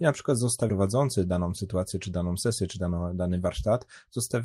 i na przykład zostawianie prowadzący daną sytuację, czy daną sesję, czy daną dany warsztat,